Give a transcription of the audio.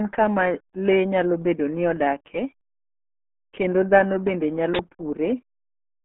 kama lee nyalo bedo ni odake kendo dhano bende nyalo pure